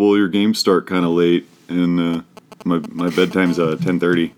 well, your games start kind of late, and uh, my my bedtime's uh ten thirty,